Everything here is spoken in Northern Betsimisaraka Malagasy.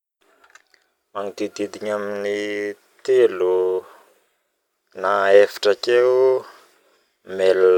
Magnodidigny amin'ny telo mail